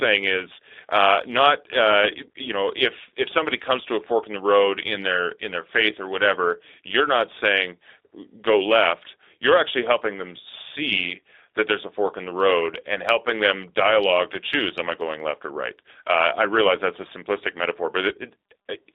saying is uh, not uh, you know if if somebody comes to a fork in the road in their in their faith or whatever, you're not saying go left. You're actually helping them see that there's a fork in the road and helping them dialogue to choose: am I going left or right? Uh, I realize that's a simplistic metaphor, but it, it, uh,